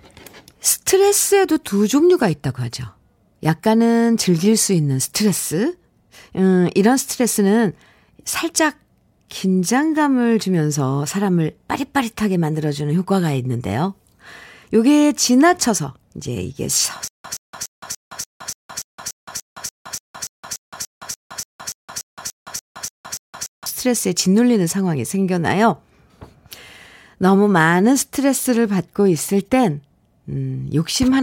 스트레스에도 두 종류가 있다고 하죠. 약간은 즐길 수 있는 스트레스. 음, 이런 스트레스는 살짝 긴장감을 주면서 사람을 빠릿빠릿하게 만들어주는 효과가 있는데요. 요게 지나쳐서 이제 이게 선을 스트레스에 짓눌리는 상황이 생겨나요. 너무 많은 스트레스를 받고 있을 땐, 음, 욕심